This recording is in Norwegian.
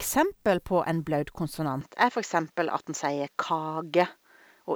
Eksempel på en blaut konsonant er for eksempel at en sier kage og